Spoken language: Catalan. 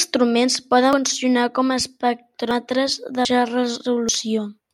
instruments poden funcionar com espectròmetres de baixa resolució.